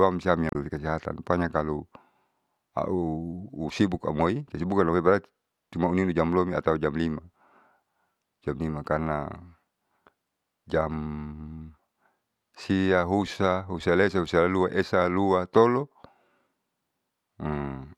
aluam siam morikesehatan pokonya kalo ausibuk amoi kesibukan amaoi berati cuma ninu jam lomi atau ja lima jam lima karna jam sia husa husaelaesa husaelalua husaelatolo esalua tolo